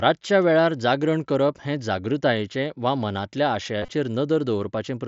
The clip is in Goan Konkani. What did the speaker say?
रातच्या वेळार जागरण करप हें जागृतायेचें वा मनांतल्या आशयाचेर नदर दवरपाचें